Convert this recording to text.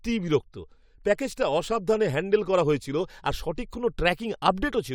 বিরক্ত। প্যাকেজটা অসাবধানে হ্যাণ্ডেল করা হয়েছিল আর সঠিক কোনও ট্র্যাকিং আপডেটও ছিল